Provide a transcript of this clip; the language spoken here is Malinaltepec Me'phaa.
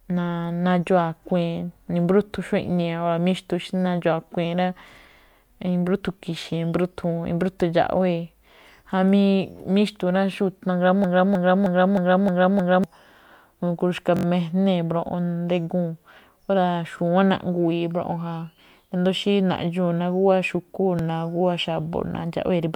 Na- nadxuun a̱kui̱i̱n, i̱mbrúthun xó iꞌnii̱. Óra̱ tsí míxtu̱u̱n xí nadxuun a̱kui̱i̱n rá, i̱mbruthun ki̱xi̱i̱, i̱mbruthun, i̱mbruthun indxaꞌwée̱, jamí míxtu̱u̱n rá, nangramúu̱n nagó ruxka mijnée̱ rí mbroꞌon ngriguu̱n. Óra̱ xu̱wán rá, naꞌguii̱ rí mbroꞌon ja, i̱ndo̱ó xí naꞌdxuu̱n naguwá xu̱kú o naguwá xa̱bo̱ nandxawée̱ rí